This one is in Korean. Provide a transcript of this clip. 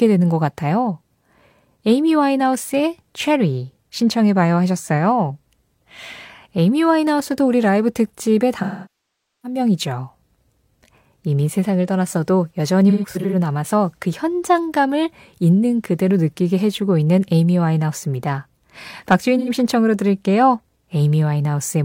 되는 것 같아요. 에이미 와인하우스의 체리 신청해봐요 하셨어요. 에이미 와인하우스도 우리 라이브 특집의 단골 명이죠. 이미 세상을 떠났어도 여전히 목소리로 남아서 그 현장감을 있는 그대로 느끼게 해주고 있는 에이미 와인하우스입니다. 박주인님 신청으로 드릴게요. 에이미 와인하우스의